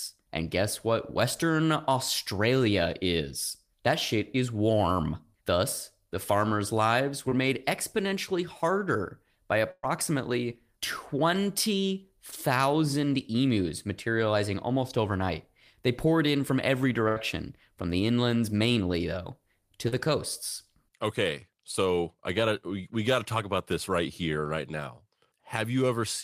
And guess what Western Australia is? That shit is warm. Thus, the farmers' lives were made exponentially harder by approximately 20,000 emus materializing almost overnight. They poured in from every direction, from the inlands mainly, though, to the coasts. Okay, so I gotta we, we gotta talk about this right here, right now. Have you ever